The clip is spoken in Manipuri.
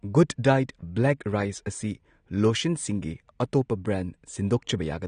ꯒꯨꯗ ꯗꯥꯏꯠ ꯕ꯭ꯂꯦꯛ ꯔꯥꯏꯁ ꯑꯁꯤ ꯂꯣꯁꯟꯁꯤꯡꯒꯤ ꯑꯇꯣꯞꯄ ꯕ꯭ꯔꯥꯟ ꯁꯤꯟꯗꯣꯛꯆꯕ ꯌꯥꯒꯗ꯭ꯔ?